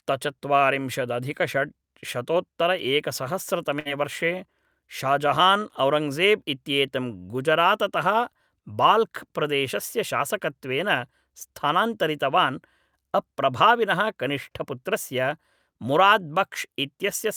सप्तचत्वारिंशदधिकषड्शतोत्तरएकसहस्रतमे वर्षे शाह् जहान् औरङ्गजेब् इत्येतं गुजराततः बाल्ख् प्रदेशस्य शासकत्वेन स्थानान्तरितवान् अप्रभाविनः कनिष्ठपुत्रस्य मुराद् बक्श् इत्यस्य